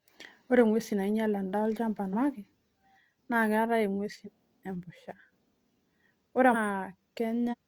Wore inguesin nainyial endaa olchamba natushumaki, naa keetae engwes empushan. Wore naa kenya